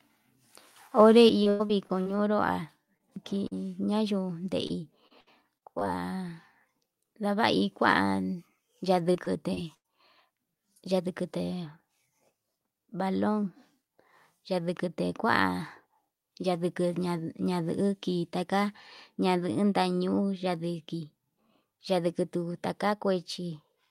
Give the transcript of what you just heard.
Onre yo'o viko ñunrua kii ñayo ndei kua ndavai kuan yadukute, yandukute balón yedukute kua naduku naduki taka ndañun tañun ndadiki, yadukutu taka kuechi